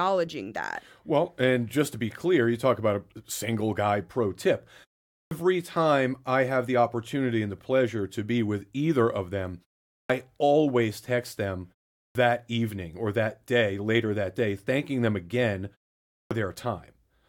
acknowledging that. Well, and just to be clear, you talk about a single guy pro tip. Every time I have the opportunity and the pleasure to be with either of them, I always text them that evening or that day, later that day, thanking them again for their time,